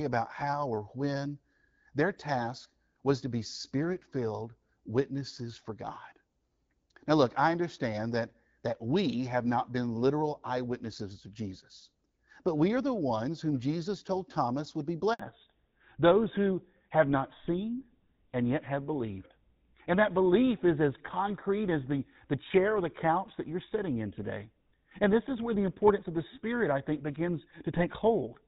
about how or when. Their task was to be spirit filled witnesses for God. Now, look, I understand that, that we have not been literal eyewitnesses of Jesus, but we are the ones whom Jesus told Thomas would be blessed those who have not seen and yet have believed. And that belief is as concrete as the, the chair or the couch that you're sitting in today. And this is where the importance of the Spirit, I think, begins to take hold.